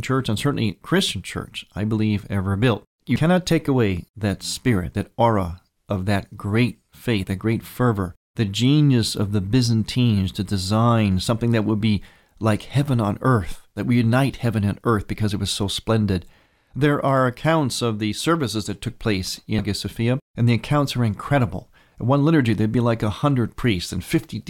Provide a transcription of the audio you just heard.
church and certainly Christian church, I believe, ever built. You cannot take away that spirit, that aura of that great faith, that great fervor, the genius of the Byzantines to design something that would be like heaven on earth, that we unite heaven and earth because it was so splendid. There are accounts of the services that took place in Hagia Sophia, and the accounts are incredible. At one liturgy, there'd be like a 100 priests and 50